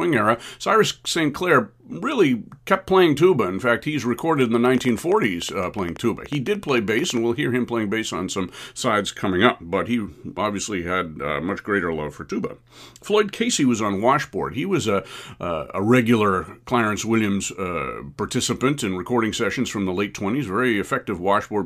era, Cyrus St. Clair really kept playing tuba. In fact, he's recorded in the 1940s uh, playing tuba. He did play bass, and we'll hear him playing bass on some sides coming up, but he obviously had uh, much greater love for tuba. Floyd Casey was on washboard. He was a, uh, a regular Clarence Williams uh, participant in recording sessions from the late 20s, very effective washboard